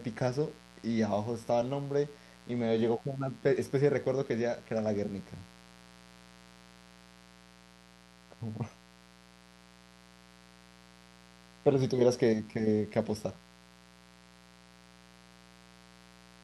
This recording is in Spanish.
Picasso y abajo estaba el nombre y me llegó como una pe- especie de recuerdo que decía que era la Guernica. Pero si tuvieras que, que- que apostar.